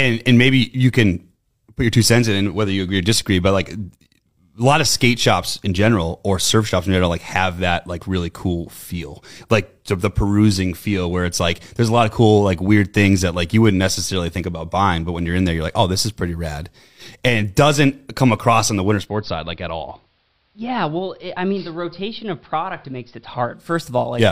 and maybe you can put your two cents in whether you agree or disagree, but like a lot of skate shops in general or surf shops in general like have that like really cool feel like the perusing feel where it's like there's a lot of cool like weird things that like you wouldn't necessarily think about buying but when you're in there you're like oh this is pretty rad and it doesn't come across on the winter sports side like at all yeah well it, i mean the rotation of product makes it hard first of all like yeah.